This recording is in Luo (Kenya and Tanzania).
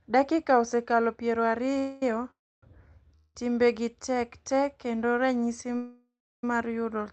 Dakika osekalo piero ariyo ,timbe gi tek tee kendo ranyisi mar yudo